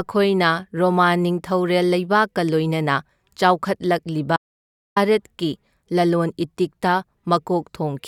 ꯃꯈꯣꯏꯅ ꯔꯣꯃꯥꯟ ꯅꯤꯡꯊꯧꯔꯦꯜ ꯂꯩꯕꯥꯛꯀ ꯂꯣꯏꯅꯅ ꯆꯥꯎꯈꯠꯂꯛꯂꯤꯕ ꯚꯥꯔꯠꯀꯤ ꯂꯂꯣꯟ ꯏꯇꯤꯛꯇ ꯃꯀꯣꯛ ꯊꯣꯡꯈꯤ꯫